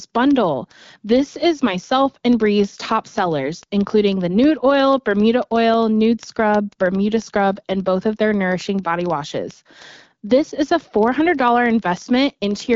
bundle. This is myself and Bree's top sellers, including the nude oil, Bermuda oil, nude scrub, Bermuda scrub, and both of their nourishing body washes. This is a $400 investment into your